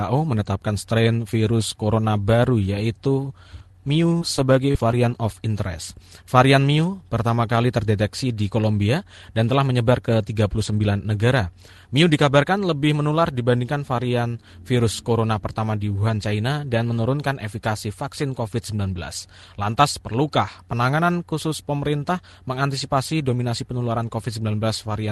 menetapkan strain virus corona baru yaitu Mu sebagai varian of interest. Varian Mu pertama kali terdeteksi di Kolombia dan telah menyebar ke 39 negara. Mu dikabarkan lebih menular dibandingkan varian virus corona pertama di Wuhan, China dan menurunkan efikasi vaksin COVID-19. Lantas perlukah penanganan khusus pemerintah mengantisipasi dominasi penularan COVID-19 varian